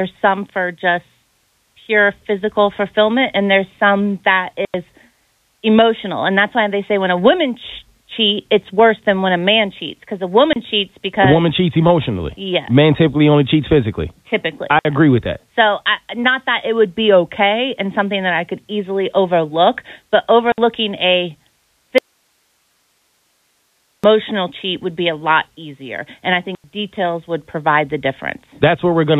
there's some for just pure physical fulfillment, and there's some that is emotional. And that's why they say when a woman ch- cheat, it's worse than when a man cheats because a woman cheats because a woman cheats emotionally. Yes, man typically only cheats physically. Typically, I yes. agree with that. So, I, not that it would be okay and something that I could easily overlook, but overlooking a emotional cheat would be a lot easier. And I think details would provide the difference. That's what we're going